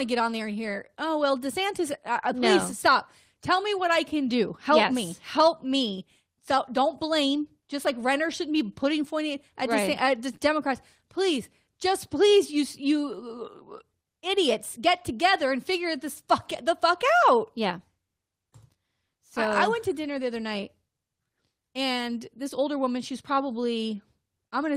to get on there and hear, oh well, DeSantis, uh, uh please no. stop. Tell me what I can do. Help yes. me. Help me. So don't blame. Just like Renner shouldn't be putting pointing at, right. the Democrats. Please, just please, you you uh, idiots, get together and figure this fuck the fuck out. Yeah. So I, I went to dinner the other night, and this older woman, she's probably, I'm gonna